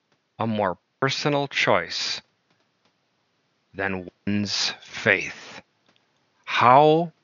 a more personal choice than one's faith? How